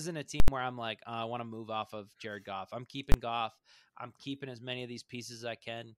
isn't a team where I'm like, oh, I want to move off of Jared Goff. I'm keeping Goff. I'm keeping as many of these pieces as I can.